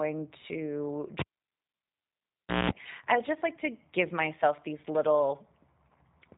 going to drink I just like to give myself these little